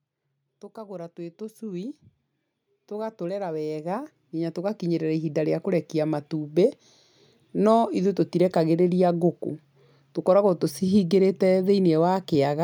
tũkagũra twĩ tũcui tũgatũrera wega nginya tũgakinyĩrĩra ihinda rĩa kũrekia matumbĩ, no ithuĩ tũtirekagĩrĩria ngũkũ, tũkoragwo tũcihingĩrĩte thĩiniĩ wa kĩaga,